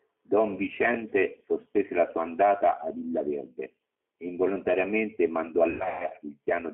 Don Viciente sospese la sua andata a Villa Verde e involontariamente mandò all'aria il piano